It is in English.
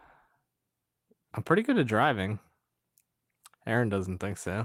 I'm pretty good at driving. Aaron doesn't think so.